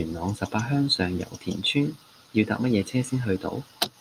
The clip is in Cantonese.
朗十八鄉上攸田村要搭乜嘢車先去到